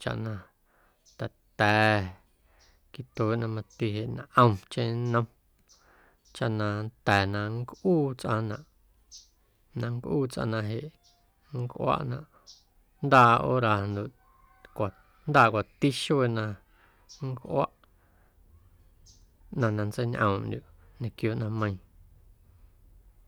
chaꞌ na ta̱ta̱ quitueeꞌnaꞌ jeꞌ mati ntꞌomcheⁿ nnom chaꞌ na nnda̱a̱ na nncꞌuu tsꞌaⁿnaꞌ na nncꞌuu tsꞌaⁿnaꞌ jeꞌ nncꞌuaꞌnaꞌ jndaaꞌ hora ndo jndaaꞌ cwati xuee na nncꞌuaꞌ ꞌnaⁿ na nntseiñꞌoomꞌndyuꞌ ñequio ꞌnaⁿmeiiⁿ.